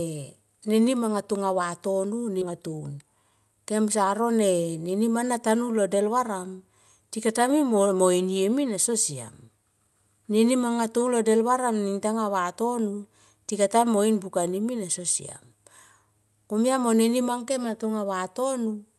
ne nim anga tonga vatono ne anga un kem sa ro nenim ana taun lo del varam ti kata mui mo inie mina so siam. Nenim anga toun lo del varam nin tanga vatono tikata mui mo in buka ni mina so siam komia mo ne nim ang kem tonga vatono.